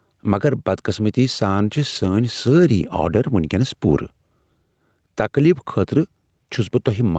مگر بدقسمتی سان چھ سٲنۍ سٲری آرڈر ونکینس پوٗرٕ۔ تکلیفہٕ خٲطرٕ چھس بہٕ تۄہہِ